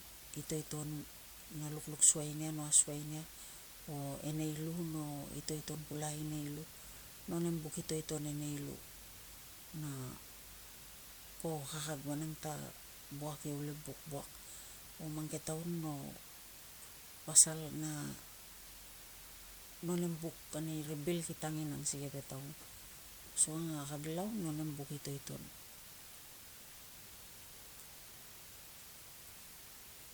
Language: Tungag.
itoiton na lukluk suai nia na asuai nia o e nei lu no itoiton pulakai nei lu no nem buk itoiton e nei lu. Na ko kakag vanang ta wuak io uli buk wuak au mang ke taun no pasal na no nem luk ani ri bil ki tanginang si keve taun, asukang a kag lau no nem buk itoiton.